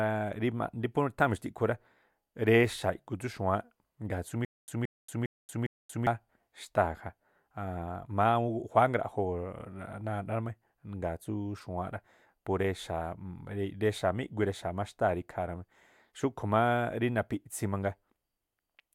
ráá, rí phú i̱tháa̱n mixtiꞌkhu rá. Rexa̱a iꞌgu tsú xu̱wáánꞌ ngaa tsú xtáa̱ ja a̱a̱nꞌ má awúún gu̱ꞌjuá ngraꞌjoo̱ rrrámé ngaa̱ tsú xu̱wáánꞌ rá pú rexa̱a má iꞌgui rexa̱a má xtáa̱ ri ikhaa̱ rá mí. Xúꞌkhu̱ mááꞌ rí napiꞌtsi mangaa,